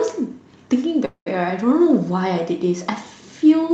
honestly speaking back right I don't know why I did this I feel